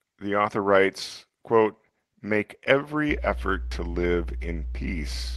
the author writes, quote, Make every effort to live in peace with